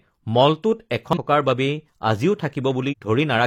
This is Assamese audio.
মলটোত এখন থকাৰ বাবেই আজিও থাকিব বুলি ধৰি